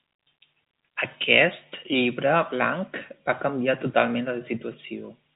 Aquest llibre blanc va canviar totalment la situació.